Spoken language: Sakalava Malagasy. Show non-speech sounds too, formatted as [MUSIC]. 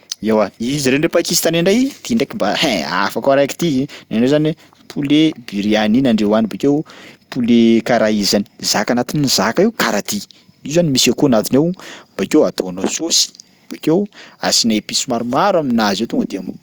Eoa i zareo ndray pakistanais ndray, [NOISE] ty ndraiky mba hein! Hafa koa araiky ity. Ny andreo zany hoe poulet byriani ny andreo any, bakeo poulet karahi zany. Zaka anatin'ny zaka io karaha ty: io zany misy akoho anatiny ao, bakeo ataonao saosy, bakeo asiana episy maromaro aminazy ao tonga de